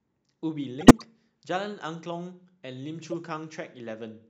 Ubi Link Jalan Angklong and Lim Chu Kang Track Eleven